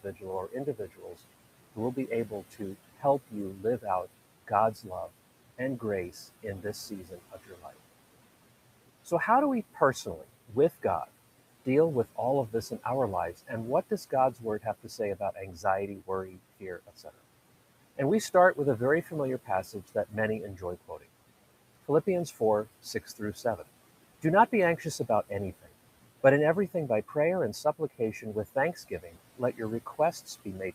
individual or individuals who will be able to help you live out God's love and grace in this season of your life. So, how do we personally, with God, deal with all of this in our lives, and what does God's Word have to say about anxiety, worry, fear, etc.? And we start with a very familiar passage that many enjoy quoting Philippians 4 6 through 7. Do not be anxious about anything, but in everything by prayer and supplication with thanksgiving, let your requests be made